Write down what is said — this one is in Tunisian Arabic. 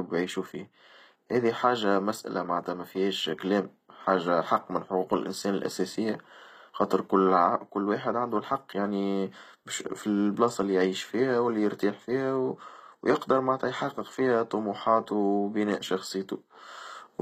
يحبو يعيشو فيه، هاذي حاجة مسألة بعدا ما فيهاش كلام، حاجة حق من حقوق الإنسان الأساسية خاطر كل كل واحد عندو الحق يعني فالبلاصة اللي يعيش فيها واالي يرتاح فيها ويقدر معنتها يحقق فيها طموحاته وبناء شخصيته،